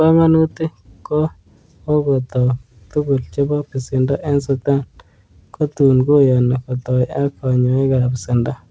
pongonutik, kokoitoik tugul chebo besendo en Sudan, kutun koyoni kotoi ak konyochigat besendo.